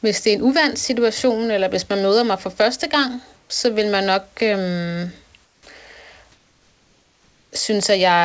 Hvis det er en uvandt situation, eller hvis man møder mig for første gang, så vil man nok øhm, synes, at jeg